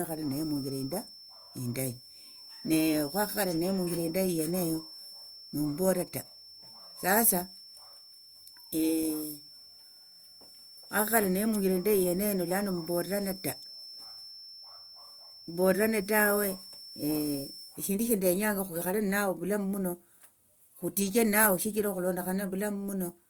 naye munjira inda indayi ne khwakhekhala naye munjira indayi yeneyo nomumbolera ta sasa wakhahera naye munjira indayi yeneyo nolano mumbolerana ta mumbolerane tawe eshindu shindenyanga khwikhale ninawe vulamu muno khutiche ninawe shichira okhulondokhana ovulamu muno.